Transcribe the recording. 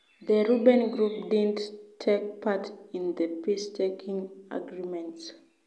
The rebel group didn't take part in the peace talking agreements.